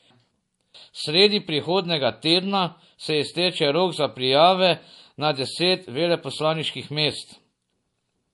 Sredi prihodnjega tedna se izteče rok za prijave na deset veleposlaniških mest.